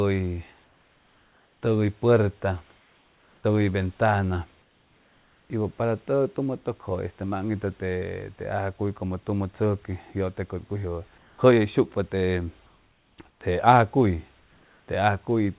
hʉy tʉg hʉy puerta tʉg hʉy ventana ya para tumʉ tʉkjʉ ʉm aŋitʉ te te aja cuy como tumʉ tzʉqui yʉte cʉtcuyjʉ jʉyjʉyshucpa te te aja cuy te aja cuy y